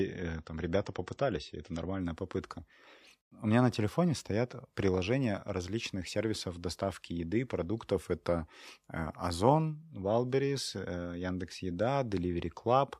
э, там ребята попытались, и это нормальная попытка. У меня на телефоне стоят приложения различных сервисов доставки еды, продуктов. Это э, Озон, Валберис, э, Яндекс Еда, Delivery Club,